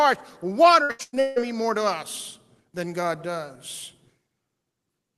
parched, water should never mean more to us than God does.